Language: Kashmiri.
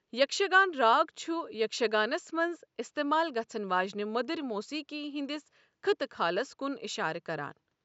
یكھشگان راگ چُھ یَکشگَانس منٛز اِستعمال گَژھن وٲجِنہِ مودٕرِ موسیٖقی ہندِس خطہٕ كھالس کُن اِشارٕ کَران۔